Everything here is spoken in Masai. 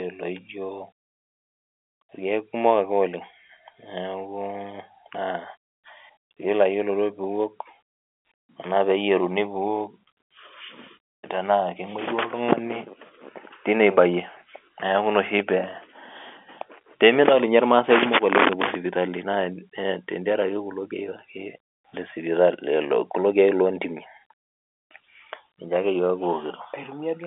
loijo ilkeek kumok ake oleng, neaku naa iyolo ajo piiok anaa peeyeruni piiok tenaa tenimuju oltungani teine ibaiye, naaku ina oshi peemidal ninye ilmaasai kumok epo sipitalini tengaraki kulo keek ake loo intimi, ninche ake yook kiokuto